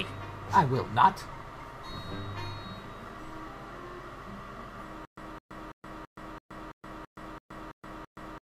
I will not.